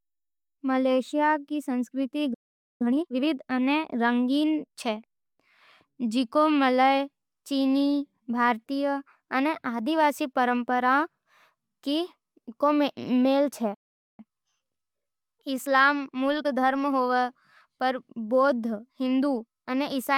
मलेशिया रो संस्कृति घणी विविध अने रंगीन होवे, जिको मलय, चीनी, भारतीय अने आदिवासी परंपरावां रो मेल छे। इस्लाम मुख्य धर्म होवे, पर बौद्ध, हिंदू अने ईसाई